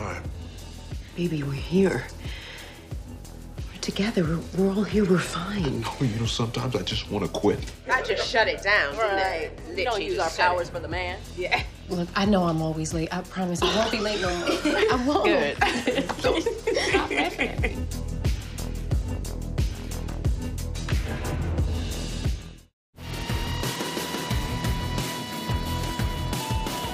Baby, we're here. We're together. We're, we're all here. We're fine. you know, sometimes I just want to quit. I just shut it down. Right. Literally don't use our powers it. for the man. Yeah. Look, I know I'm always late. I promise I won't be late no more. I won't. Good.